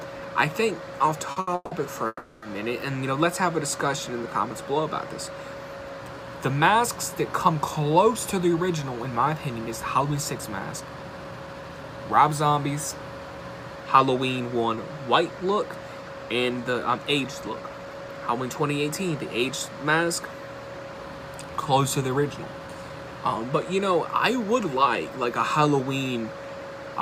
I think off topic for a minute, and you know, let's have a discussion in the comments below about this. The masks that come close to the original, in my opinion, is the Halloween 6 mask Rob Zombie's Halloween 1 white look and the um, aged look. Halloween 2018, the aged mask, close to the original. Um, but you know, I would like like a Halloween,